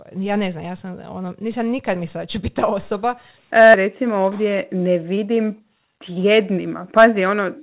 ja ne znam, ja sam ono, nisam nikad mislila da ću biti ta osoba. E, recimo ovdje ne vidim tjednima. Pazi, ono,